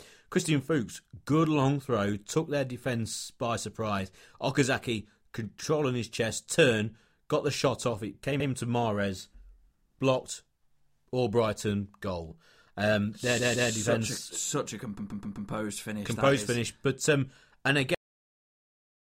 Christian Fuchs, good long throw, took their defence by surprise. Okazaki controlling his chest, turn, got the shot off. It came to Mahrez, blocked, Albrighton goal. Um, their defence, such, such, a composed finish, composed finish. But um, and again,